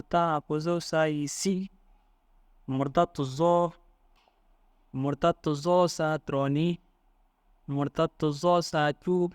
aguzuu, saa, yîssi, murta, tuzoo. Murta, tuzoo, saa, turoni, murta, tuzoo, saa, cûu,